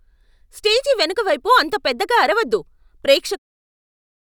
Stage వెనుక వైపు అంత పెద్దగా అరవొద్దు. ప్రేక్షకులు వినగలరు.